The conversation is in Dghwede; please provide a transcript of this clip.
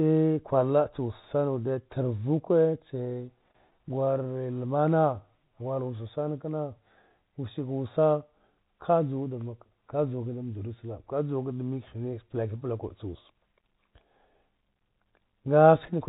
ca wussa tara vkire ca gwara lamina, ca gure wasa sana, wsaka waca ka juwa wuda makka ga jawa da jerusalem. Ka juwa ka mika he, pla pla kube ca wasa. A ski kudila